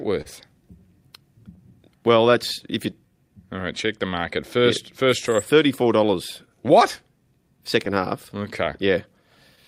worth? Well, that's if you. All right, check the market first. Yeah, first try. Thirty-four dollars. What? Second half. Okay. Yeah.